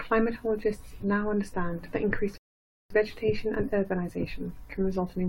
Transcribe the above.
Climatologists now understand that increased vegetation and urbanization can result in